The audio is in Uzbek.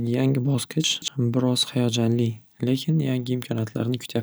yangi bosqich biroz hayajonli lekin yangi imkoniyatlarni